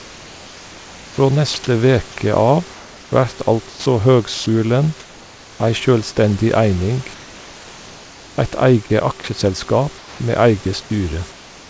Frå neste veke av vert altså høgskulen ei sjølvstendig eining , eit eige aksjeselskap med eige styre.